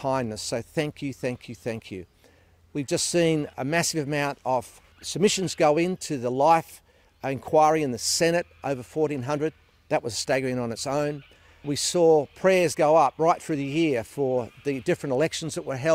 kindness. So thank you, thank you, thank you. We've just seen a massive amount of submissions go into the life inquiry in the Senate, over 1,400. That was staggering on its own. We saw prayers go up right through the year for the different elections that were